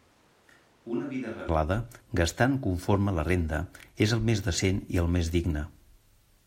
Una vida arreglada, gastant conforme a la renda, és el més decent i el més digne.